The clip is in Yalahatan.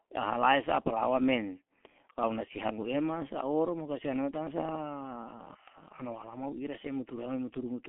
ahalae sa apalawa men kalu na si hanu ema sa oro mo kalu si hanue tansa an olama u ira se muturua me muturu muturu